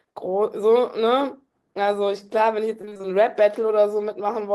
Gro so, ne? Also ich, klar, wenn ich jetzt irgendwie so ein Rap-Battle oder so mitmachen